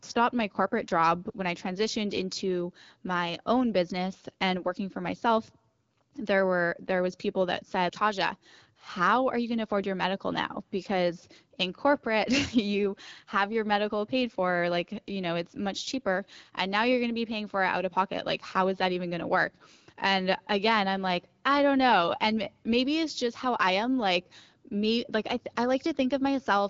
stopped my corporate job, when I transitioned into my own business and working for myself, there were there was people that said taja how are you going to afford your medical now because in corporate you have your medical paid for like you know it's much cheaper and now you're going to be paying for it out of pocket like how is that even going to work and again i'm like i don't know and maybe it's just how i am like me like I, th- I like to think of myself